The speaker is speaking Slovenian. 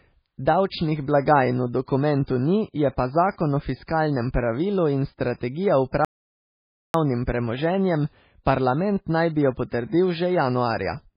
Davčnih blagajn v dokumentu ni, je pa zakon o fiskalnem pravilu in strategija upravljanja državnim premoženjem, parlament naj bi jo potrdil že januarja.